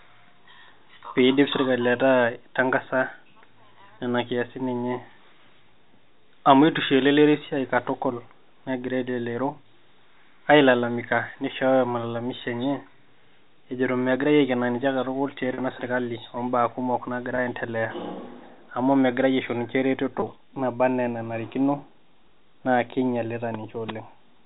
peedip taata sirkalii aitangasa nena siatin enye, amu eitu eisho elelero esiai katukul' negira elelero ailalamika neishoo malalamiko enye ejitoito megirae Aiken ninche katukul' tiatua ena sirkali obaa kumok naagira ayendelea amu megirae aisho ninche eretoto nabaa enaa enanarikino naa kinyialita ninche oleng'.